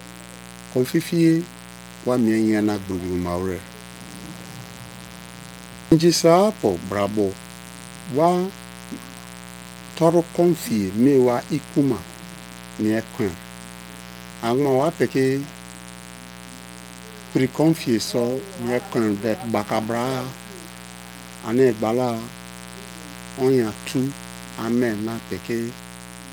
kon fifiye wa mie yana gbro-gbro ma were. Mi̱nji̱ se wa pu brabo wa to̱ru kon fiye me wa ikuma mie kon anikuma wa pi̱ki̱ pi̱ri̱ kon fiye so mie but bakabra-a ane gbala onya tu ane na piki